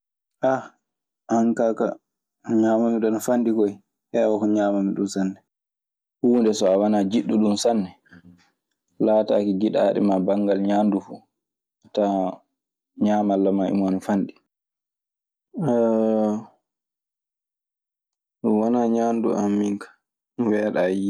anda ka ko ŋiamam mi dun ana fandi, hewa ko ŋiamami dun sane. Huunde so a wanaa jiɗɗo ɗun sanne, laataaki giɗaaɗe maa banngal ñaandu fu. A tawan ñaamalla maa e mun ana fanɗi. ɗum wonaa ñaamdu am miin ka. Mi meeɗaa